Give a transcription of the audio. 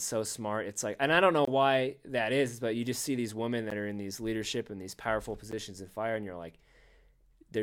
so smart. It's like, and I don't know why that is, but you just see these women that are in these leadership and these powerful positions in fire, and you're like, they're